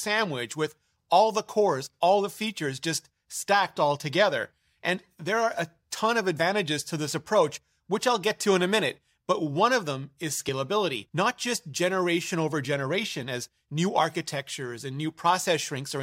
sandwich with all the cores, all the features just stacked all together. And there are a ton of advantages to this approach, which I'll get to in a minute. But one of them is scalability, not just generation over generation as new architectures and new process shrinks are